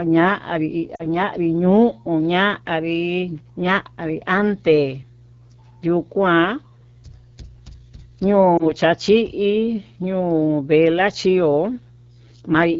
ñanrí ñanri ñu'u ñanrí, ñanrí ante yuu kuan ño'o chachi'í ño'ó ña'a velá ihó maí